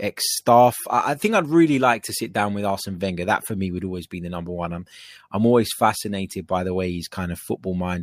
ex staff. I, think I'd really like to sit down with Arsene Wenger. That for me would always be the number one. I'm, I'm always fascinated by the way his kind of football mind